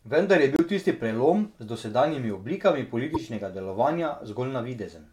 Vendar je bil tisti prelom z dosedanjimi oblikami političnega delovanja zgolj navidezen.